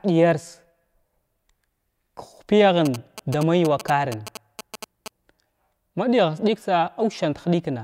ɗəyars ka hupyahən dama yuwa karən ma ɗəghras ɗagtsa a wəsant hədikəna